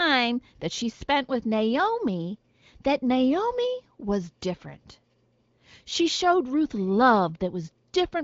time that she spent with Naomi that Naomi was different. She showed Ruth love that was different